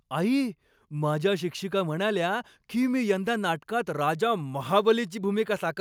आई, माझ्या शिक्षिका म्हणाल्या की मी यंदा नाटकात राजा महाबलीची भूमिका साकारू